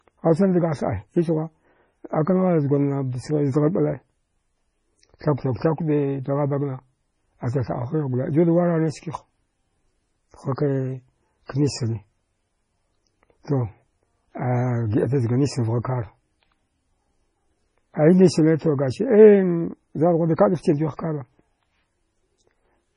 haltrchan dghahtha ai nis ghuwa akan ngha zgunna zdghar ɗala thauk thauk thauk daghabag na acha tha. au hagh goledalwagh nachske ha hake nischane to ahh giɗata zga nischan zgha kara ayazz nischana to gasi ehn zalthuwa dakada fchin dwigh kara